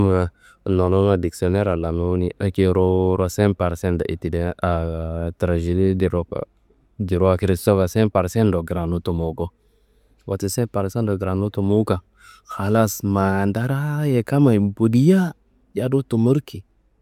muhimnga nonuna diksonerra lannu wunia. Akediruwuro seng par sendo etidinia aaa trajedi de ru- ruwa kristoffea seng par sendo kranu tomoko. Wote seng par sendo kranu tomowungan, halas ma daraaaye kammayi budia yadu tomorki